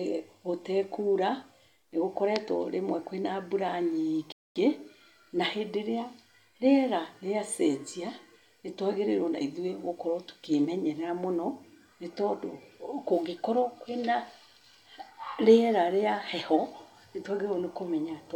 gũtekuura, nĩ gũkoretwo rĩmwe kwĩna mbura nyingĩ, na hĩndĩ ĩrĩa rĩera rĩacenjia, nĩ twagĩrĩirwo o na ithuĩ tũkĩĩmenyerera mũno. Nĩ tondũ kũngĩkorwo kwĩna rĩera rĩa heho, nĩ twagĩrĩire nĩ kũmenya